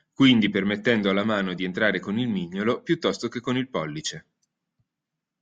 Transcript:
Quindi permettendo alla mano di entrare con il mignolo piuttosto che con il pollice.